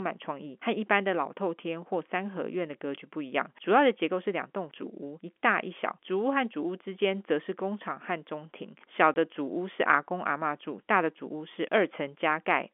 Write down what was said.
满创意。和一般的老透天或三合院的格局不一样，主要的结构是两栋主屋，一大一小。主屋和主屋之间则是工厂和中庭。小的主屋是阿公阿妈住，大的主屋是二层加盖，